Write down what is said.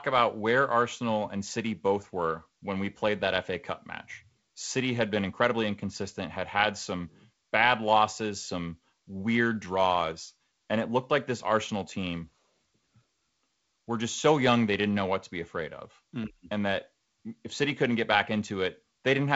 about where Arsenal and City both were when we played that FA Cup match, City had been incredibly inconsistent, had had some bad losses, some weird draws, and it looked like this Arsenal team were just so young they didn't know what to be afraid of. Mm. And that if City couldn't get back into it, they didn't have